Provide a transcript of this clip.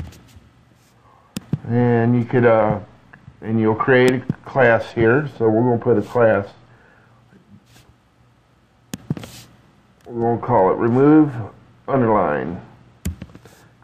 And you could uh, and you'll create a class here. So we're going to put a class. We're going to call it remove underline.